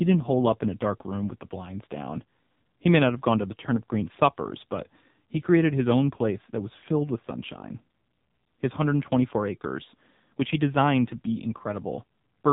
He didn't hole up in a dark room with the blinds down. He may not have gone to the turnip green suppers, but he created his own place that was filled with sunshine. His 124 acres, which he designed to be incredible,